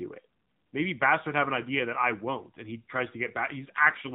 do it. Maybe Bast would have an idea that I won't. And he tries to get Bast he's actually